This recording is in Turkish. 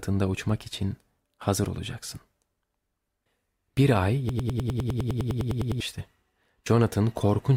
katında uçmak için hazır olacaksın. Bir ay ya geçmişti. Jonathan korkunç